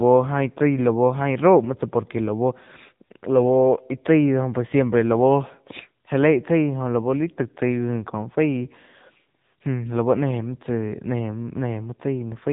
lau ain chái lau raum muo tsá por que lau. Lau ih tsai do pues láu já léi tsái láu li taig tsái ngi koh fái lau ne muo tsá nei-nei tsái